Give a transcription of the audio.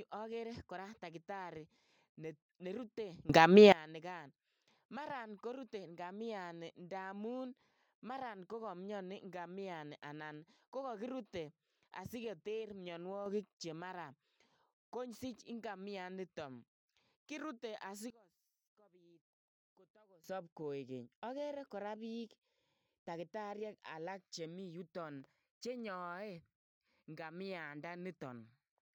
yuu okeree kora takitari nerute ng'amianikan, maraan korute ng'amiani ndamun maraan kokomioni nga'amiani anan kokokirute asikoter mionwokik chemaraa kosich ng'amianiton, kirute asikobiit kotokosob koikeny, okeree kora biik takitariek alak chemiyuton yuton chenyoe ng'amiandaniton.